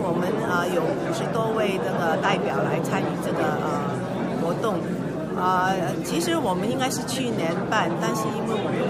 我们啊有五十多位这个代表来参与这个呃活动。啊，其实我们应该是去年办，但是因为我们